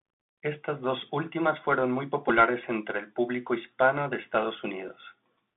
Estas dos últimas fueron muy populares entre el público hispano de Estados Unidos.